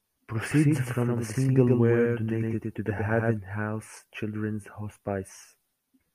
Proceeds from the single were donated to the Haven House Children's Hospice.